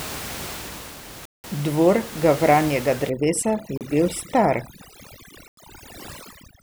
Dvor Gavranjega drevesa bil star.